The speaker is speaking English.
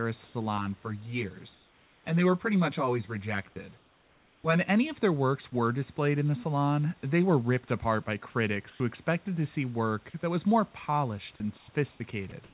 Salon for years, and they were pretty much always rejected. When any of their works were displayed in the salon, they were ripped apart by critics who expected to see work that was more polished and sophisticated.